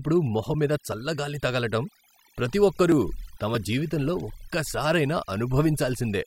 మొహం మీద చల్ల గాలి తగలటం, ప్రతి ఒక్కరూ తమ జీవితంలో ఒక్కసారైనా అనుభవించాల్సిందే.